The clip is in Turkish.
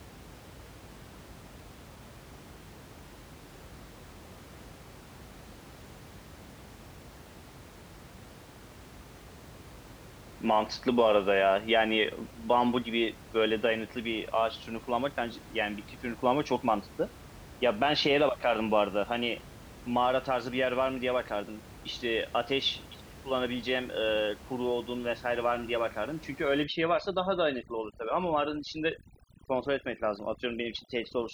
Mantıklı bu arada ya. Yani bambu gibi böyle dayanıklı bir ağaç türünü kullanmak bence yani bitki türünü kullanmak çok mantıklı. Ya ben şeye de bakardım bu arada. Hani mağara tarzı bir yer var mı diye bakardım. İşte ateş işte kullanabileceğim e, kuru odun vesaire var mı diye bakardım. Çünkü öyle bir şey varsa daha dayanıklı olur tabii. Ama mağaranın içinde kontrol etmek lazım. Atıyorum benim için tehdit